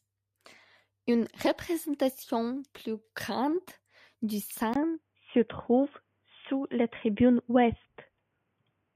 Une représentation plus grande du saint se trouve sous la tribune ouest.